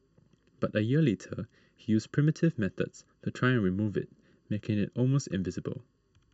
but a year later he used primitive methods to try and remove it making it almost invisible